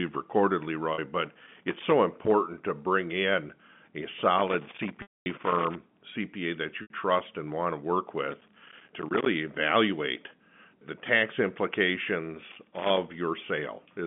we've recorded, LeRoy, but it's so important to bring in a solid CPA firm, CPA that trust and want to work with, to really evaluate the tax implications of your sale,